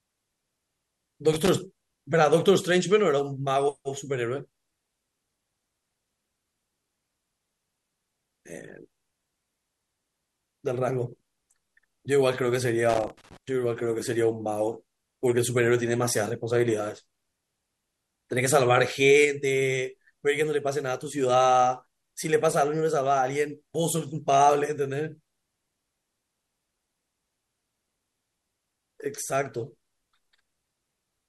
Doctor, pero Doctor Strange, bueno, era un mago o superhéroe eh, del rango. Yo igual creo que sería, yo igual creo que sería un mago, porque el superhéroe tiene demasiadas responsabilidades. Tienes que salvar gente, ver que no le pase nada a tu ciudad. Si le pasa algo y no le salva a alguien, vos sos culpable, ¿entendés? Exacto.